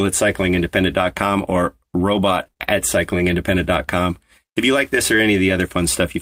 at cyclingindependent.com or robot at cyclingindependent.com. If you like this or any of the other fun stuff you